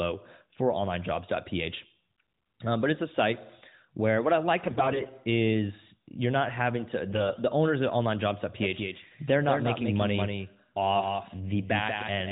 below for onlinejobs.ph. Um, but it's a site where what I like about it is you're not having to, the, the owners of onlinejobs.ph, they're not making money off the back end